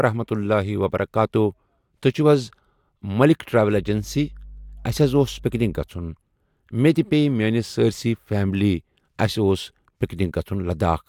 ورحمتہُ اللہِ وبرکاتہ تُہۍ چھوا حظ مٔلِکھ ٹریول ایٚجنسی اَسہِ حظ اوس پِکنِک گژھُن مےٚ تہٕ بیٚیہِ میٛأنِس سأرۍ سےٕ فیملی اَسہِ اوس پِکنِک گژھُن لداخ